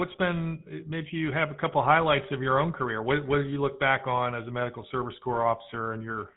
what's been, maybe if you have a couple highlights of your own career, what, what do you look back on as a medical service corps officer and you're